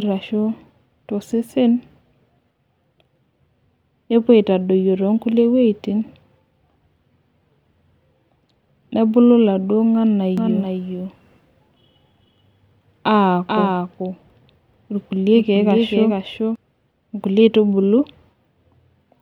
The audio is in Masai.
ashu tosesen, nepuo aitadoyo toonkulie wueitin nebulu laduo ng'anayio aaku ilkulie keek ashu inkulie aitubulu